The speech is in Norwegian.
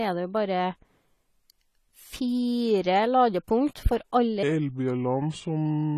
er det jo bare fire ladepunkt for alle elbilene som